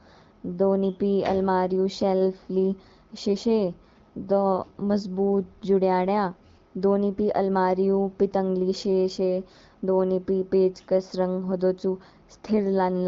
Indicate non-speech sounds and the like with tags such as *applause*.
दो नीपी *noise* अलमारीयु शेलफ ली शे शे, दो मजबुत जुड्याड्या। दो नीपी अलमारीयु पीतंग ली शे शे, दो नीपी पेचकस रंग होदो चु स्थीर लान